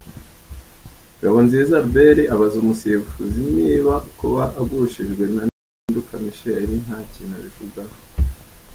Ngabonziza Albert abaza umusifuzi niba kuba agushijwe na Ndahinduka Michel nta kintu abivugaho.